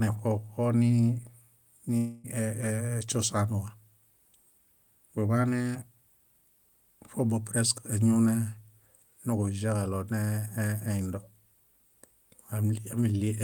ṗowo ni e- e- śosanuwa. buḃaneṗobo presk eñune nuġuĵaġaɭo ne- neindo.